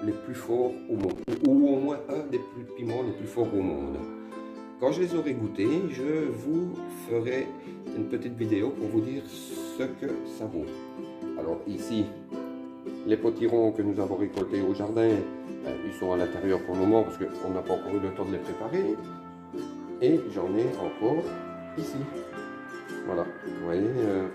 les plus forts au monde, ou, au moins un des plus piments les plus forts au monde. Quand je les aurai goûtés, je vous ferai une petite vidéo pour vous dire ce que ça vaut. Alors ici, les potirons que nous avons récoltés au jardin, ben, ils sont à l'intérieur pour le moment parce qu'on n'a pas encore eu le temps de les préparer. Et j'en ai encore ici. Voilà, vous voyez, euh,